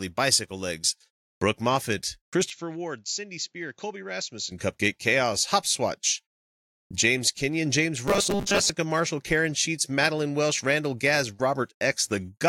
Bicycle Legs, Brooke Moffat, Christopher Ward, Cindy Spear, Colby Rasmussen, Cupcake Chaos, Hopswatch, James Kenyon, James Russell, Jessica Marshall, Karen Sheets, Madeline Welsh, Randall Gaz, Robert X, The